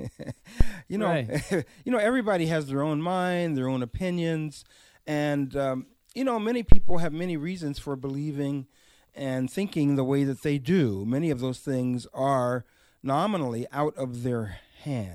you know, right. you know everybody has their own mind, their own opinions, and um, you know many people have many reasons for believing and thinking the way that they do. Many of those things are nominally out of their hands,